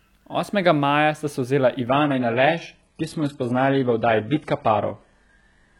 Osmega maja sta se vzela Ivana in Aleš, ki smo ju spoznali v oddaji Bitka parov.